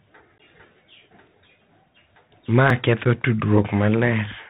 Ma ketho tudruok maler.